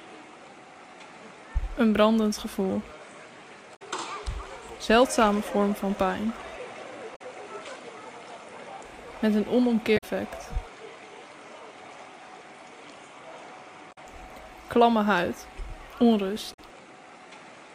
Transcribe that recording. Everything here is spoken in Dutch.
Een brandend gevoel. Zeldzame vorm van pijn. Met een onomkeerbaar effect. Klamme huid. Onrust